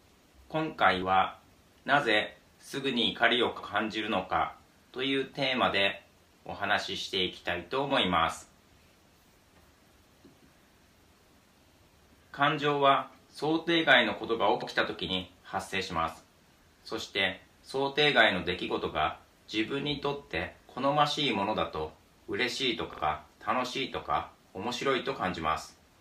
今回は、なぜすぐに怒りを感じるのかというテーマでお話ししていきたいと思います。感情は想定外のことが起きた時に発生します。そして想定外の出来事が自分にとって好ましいものだと嬉しいとか楽しいとか面白いと感じます。